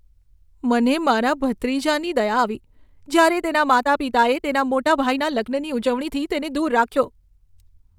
મને મારા ભત્રીજાની દયા આવી, જ્યારે તેનાં માતા પિતાએ તેના મોટા ભાઈના લગ્નની ઉજવણીથી તેને દૂર રાખ્યો.